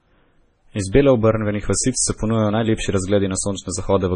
Iz belo obarvanih vasic se ponujajo najlepši razgledi na sončne zahode